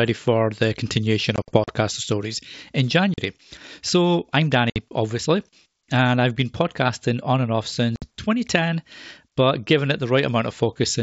ready for the continuation of podcast stories in January. So I'm Danny, obviously, and I've been podcasting on and off since 2010, but given it the right amount of focus